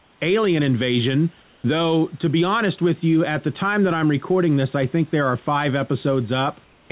alien invasion. Though, to be honest with you, at the time that I'm recording this, I think there are five episodes up,